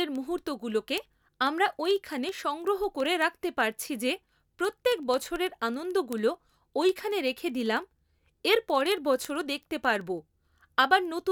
মুহূর্তগুলোকে আমরা ওইখানে সংগ্রহ করে রাখতে পারছি যে প্রত্যেক বছরের আনন্দগুলো ওইখানে রেখে দিলাম এরপরের বছরও দেখতে পারবো, আবার